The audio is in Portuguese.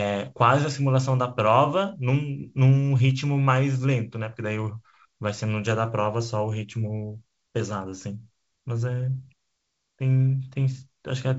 é quase a simulação da prova num, num ritmo mais lento, né? Porque daí o- vai ser no dia da prova só o ritmo pesado, assim. Mas é, tem, tem, acho que a